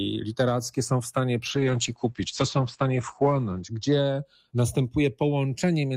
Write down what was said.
literackie są w stanie przyjąć i kupić, co są w stanie wchłonąć, gdzie następuje połączenie